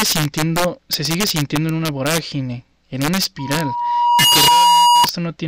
sintiendo, se sigue sintiendo en una vorágine, en una espiral, y que realmente esto no tiene